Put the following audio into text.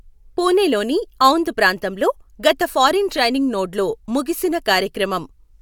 పూణేలోని ఔంధ్ ప్రాంతంలో గత foreign training నోడ్లో ముగిసిన కార్యక్రమం